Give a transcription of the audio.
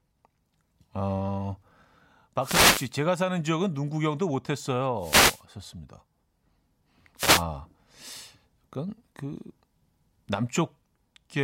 어, 박선영 씨, 제가 사는 지역은 눈 구경도 못했어요. 하셨습니다. 아, 그그 남쪽